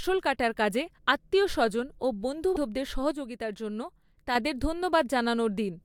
ফসল কাটার কাজে আত্মীয় স্বজন ও বন্ধুবান্ধবদের সহযোগিতার জন্য, তাদের ধন্যবাদ জানানোর দিন।